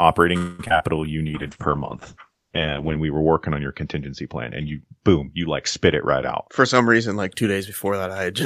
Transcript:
operating capital you needed per month. And when we were working on your contingency plan and you boom you like spit it right out for some reason like two days before that i had